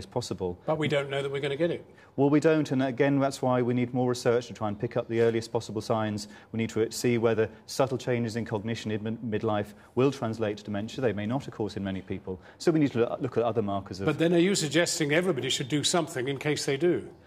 as possible. But we don't know that we're going to get it. Well, we don't, and again, that's why we need more research to try and pick up the earliest possible signs. We need to see whether subtle changes in cognition in midlife will translate to dementia. They may not, of course, in many people. So we need to look at other markers. Of but then are you suggesting everybody should do something in case they do?